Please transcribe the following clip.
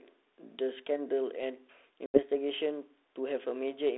the scandal and investigations to have a major